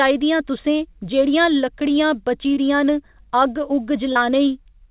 चाहिदियां तुसें जेह्‌ड़ियां लकड़ियां बची दियां ना अग्ग उग्ग जलाने ई